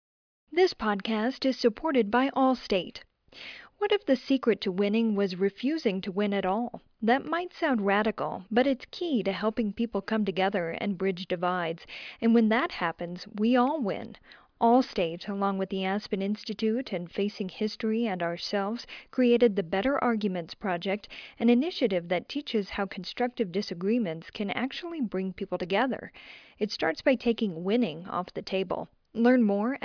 This podcast is supported by Allstate. What if the secret to winning was refusing to win at all? That might sound radical, but it's key to helping people come together and bridge divides. And when that happens, we all win. Allstate, along with the Aspen Institute and Facing History and ourselves, created the Better Arguments Project, an initiative that teaches how constructive disagreements can actually bring people together. It starts by taking winning off the table. Learn more